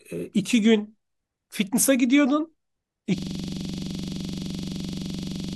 E, iki gün fitness'a gidiyordun. iki